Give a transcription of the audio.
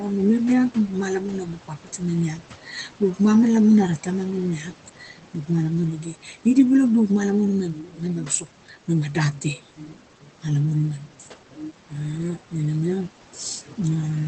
mem yat rubu malamun abu papa timeme yat mibup mama ara tamam mem yat mibup malamun idi ma idi bulok dibup malamun emem a visok ma da ti malamun emem a maine miang